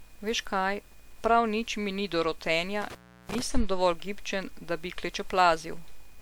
Veš kaj, prav nič mi ni do rotenja nisem dovolj gibčen, da bi klečeplazil.